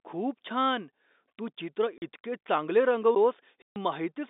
खूप छान! तू चित्र इतके चांगले रंगवू शकतोस माहितीच